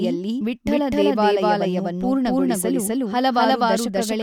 ಅವಧಿಯಲ್ಲಿ ವಿಠ್ಠಲ ದೇವಾಲಯವನ್ನು ಪೂರ್ಣಗೊಳಿಸಲು ಹಲವಾರು